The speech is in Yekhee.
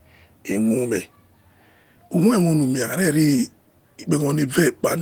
orkhume. Oimio lu mie akhara ai re ekpeghoro le rumekpa